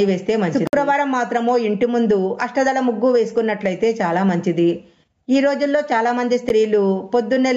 వేస్తే మంచిది శుక్రవారం మాత్రము ఇంటి ముందు అష్టదళ ముగ్గు వేసుకున్నట్లయితే చాలా మంచిది ఈ రోజుల్లో చాలామంది స్త్రీలు పొద్దున్నే